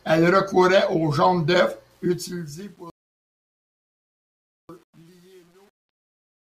elle recourait au jaune d’œuf, utilisé pour lier eau et pigments.